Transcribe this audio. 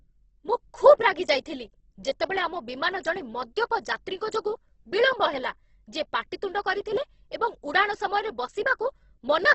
ମୁଁ ଖୁବ୍ ରାଗିଯାଇଥିଲି ଯେତେବେଳେ ଆମ ବିମାନ ଜଣେ ମଦ୍ୟପ ଯାତ୍ରୀଙ୍କ ଯୋଗୁଁ ବିଳମ୍ବ ହେଲା, ଯିଏ ପାଟିତୁଣ୍ଡ କରିଥିଲେ ଏବଂ ଉଡ଼ାଣ ସମୟରେ ବସିବାକୁ ମନା